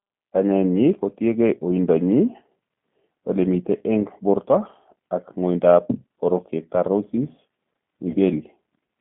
Kanyaet nyi kotiegei oindo nyi, olr mitei eng' borto ak ng'oindap porokeratosis of mibelli